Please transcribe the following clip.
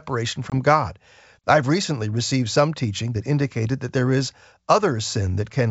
separation from God. I've recently received some teaching that indicated that there is other sin that can